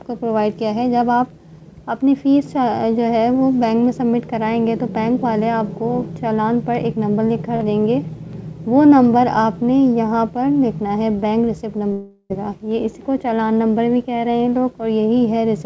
आपको प्रोवाइड किया है जब आप अपनी फ़ीस जो है वो बैंक में सबमिट कराएंगे तो बैंक वाले आपको चालान पर एक नंबर लिख कर देंगे वो नंबर आपने यहाँ पर लिखना है बैंक रिसिप्ट नंबर जगह ये इसको चालान नंबर भी कह रहे हैं लोग और यही है रिसिप्ट